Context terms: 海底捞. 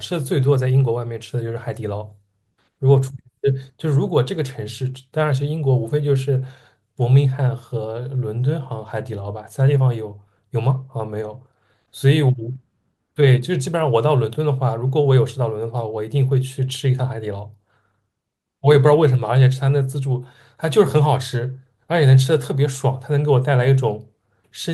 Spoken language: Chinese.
吃的最多在英国外面吃的就是海底捞。如果出呃就是如果这个城市，当然是英国，无非就是伯明翰和伦敦，好像海底捞吧，其他地方有有吗？好像没有。所以我，对，就是基本上我到伦敦的话，如果我有事到伦敦的话，我一定会去吃一趟海底捞。我也不知道为什么，而且吃它的自助，它就是很好吃，而且能吃的特别爽，它能给我带来一种身